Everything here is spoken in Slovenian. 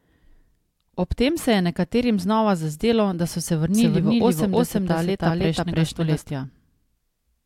Ob tem se je nekaterim znova zazdelo, da so se vrnili v osemdeseta leta prejšnjega stoletja.